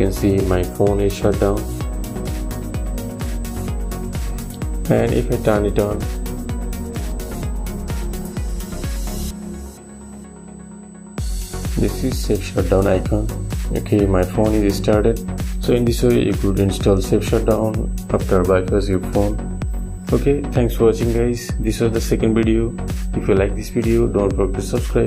can see my phone is shut down and if i turn it on this is safe shutdown icon okay my phone is started so in this way you could install safe shutdown after bypass your phone okay thanks for watching guys this was the second video if you like this video don't forget to subscribe